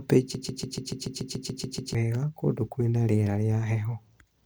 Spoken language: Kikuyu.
Kambĩji wega kũndũ kwĩna rĩera rĩa heho